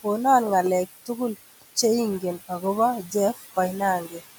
konon ng'alek tugul chengen ago po Jeff Koinange